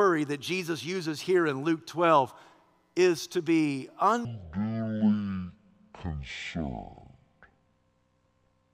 worry that Jesus uses here in Luke 12 is to be unduly concerned.